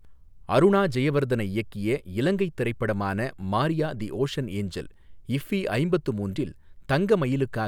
அருணா ஜெயவர்தன இயக்கிய இலங்கைத் திரைப்படமான Maria the Ocean Angel IFFI ஐம்பத்து மூன்றில் தங்க மயிலுக்காக